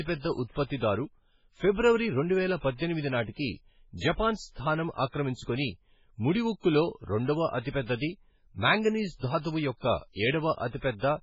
అతిపెద్ద ఉత్పత్తిదారు, ఫిబ్రవరి రెండువేల పద్దెనిమిది నాటికి జపాన్ స్థానం ఆక్రమించుకుని ముడి ఉక్కులో రెండవ అతిపెద్దది, మాంగనీస్ ధాతువు యొక్క ఏడవ అతిపెద్ద